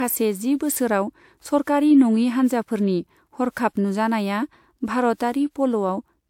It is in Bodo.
माखासे जि बोसोरसोआव, सरकारि नङि हान्जाफोरनि हरखाब नुजानाया भारतयारि पल'आव